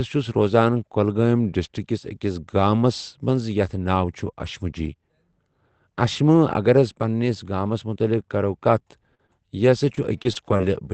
حظ چھُس روزان کۄلگٲمۍ ڈِسٹِکس ٲکِس گامَس منز یَتھ حظ ناو چھُ عٔشمُجۍ عشمہٕ اَگر حظ پَننِس گامَس مُتعلِق کَرو کَتھ یہِ ہسا چھُ ٲکِس کۄلہِ